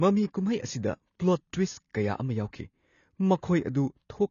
ꯃꯃꯤ ꯀꯨꯝꯍꯩ ꯑꯁꯤꯗ ꯄ꯭ꯂꯣꯠ ꯇ꯭ꯋꯤꯁꯠ ꯀꯌꯥ ꯑꯃ ꯌꯥꯎꯈꯤ! ꯃꯈꯣꯏ ꯑꯗꯨ